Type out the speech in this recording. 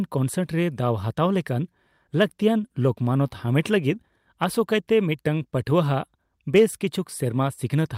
concert ᱨᱮ ᱫᱟᱣ ᱦᱟᱛᱟᱣ ᱞᱮᱠᱟᱱ ᱞᱟᱹᱠᱛᱤᱭᱟᱱ ᱞᱮᱠᱢᱟᱱᱚᱛ ᱦᱟᱢᱮᱴ ᱞᱟᱹᱜᱤᱫ ᱟᱥᱳᱠᱟᱭᱛᱮ ᱢᱤᱫᱴᱟᱝ ᱯᱟᱹᱴᱷᱣᱟᱹ ᱟᱜ ᱵᱮᱥ ᱠᱤᱪᱷᱩᱠ ᱥᱮᱨᱢᱟ ᱥᱤᱠᱷᱱᱟᱹᱛ